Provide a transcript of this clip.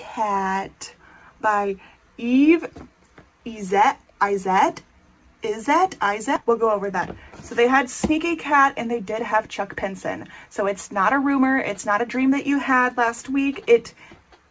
Cat by Eve Izette, Izette, Izette, Izette, we'll go over that. So they had Sneaky Cat and they did have Chuck Pinson. So it's not a rumor, it's not a dream that you had last week, it